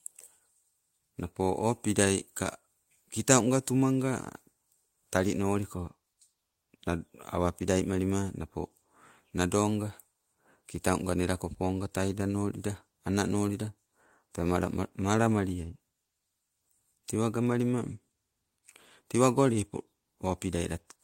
Napo o pilai, ka kitau nga tummanga talinoliko nado awe pilai malima napo nadonga. Kitau nga nelako ponga taida nolila, a nanolila te malala, malamaliai. Tewe gamalima, tewago lepo o, pilai lat